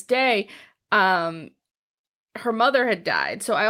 day um her mother had died so i